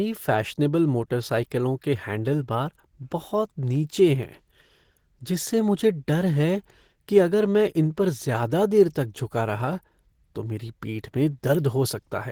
Fashionable मोटरसाइकिलों के handlebar बहुत नीचे हैं जिससे मुझे डर है कि अगर मैं इम पर ज़्यादा देर तक झुका रहा तो मेरी पीठ में दर्द हो सकता है।